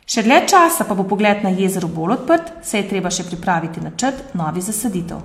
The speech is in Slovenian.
Še dlje časa pa bo pogled na jezero bolj odprt, saj je treba še pripraviti načrt novih zasaditev.